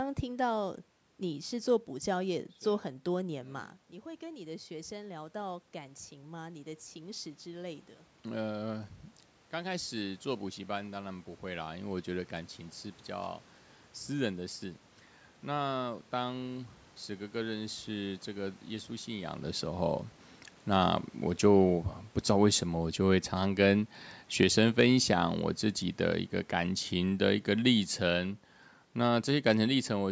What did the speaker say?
刚听到你是做补教业做很多年嘛，你会跟你的学生聊到感情吗？你的情史之类的？呃，刚开始做补习班，当然不会啦，因为我觉得感情是比较。私人的事，那当史哥哥认识这个耶稣信仰的时候，那我就不知道为什么我就会常常跟学生分享我自己的一个感情的一个历程。那这些感情历程，我